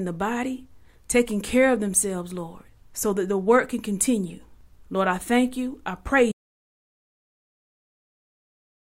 the body, taking care of themselves, Lord, so that the work can continue. Lord, I thank you, I praise